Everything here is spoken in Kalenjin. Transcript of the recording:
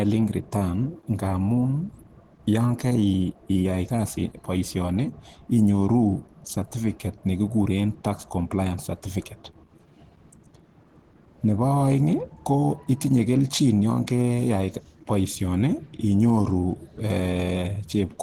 filing returns ngamun yon kaiyai kasit, boishoni inyoru certificate chekigure tax compliance certificate. Nebo oeng ko itinye kelchi yon keyai boishoni inyoru